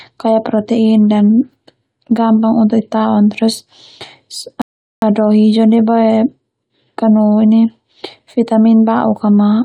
kaya protein dan gampang untuk Ita taon terus ado hijau ndia boe kanu ini vitamin bauk a ma